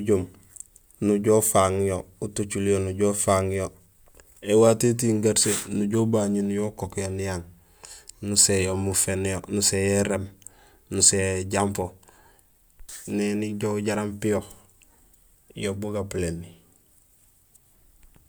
bujoom nujoow ufaaŋ yo, utocul yo nujoow ufaaŋ yo éwato étiiŋ garse nujoow ubañénu yo nujoow ukook yo niyang nusin yo muféén yo nusin yo éréém nusin yo éjampo néni joow jaraam piyo yo bugapuléni